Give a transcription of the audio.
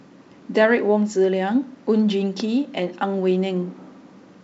Derek Wong Zi Liang Oon Jin Gee and Ang Wei Neng